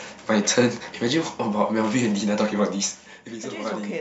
my turn imagine what about Melvin and Dina talking about this